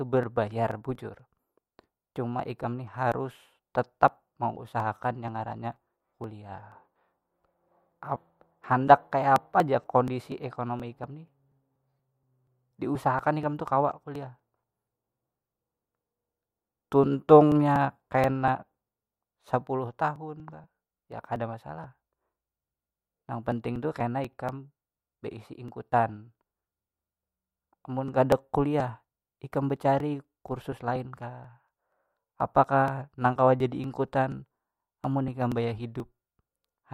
berbayar bujur cuma ikam ni harus tetap meusahakan yang ngarannya kuliah hap- handak kayapa ja kondisi ekonomi kam ni diusahakan kam ni kawa kuliah tuntungnya kena sapuluh tahun kah ya kada masalah, nang penting tu kam kena beisi ingkutan, mun kada kuliah kam bacari kursus lain kah apa kah nang kawa jadi ingkutan amun ikam baya hidup